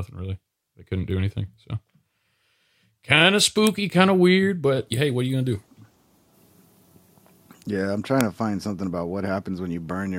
nothing really they couldn't do anything so kind of spooky kind of weird but hey what are you going to do yeah i'm trying to find something about what happens when you burn